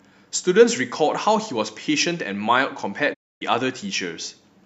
students recalled how he was patient and mild compared other teachers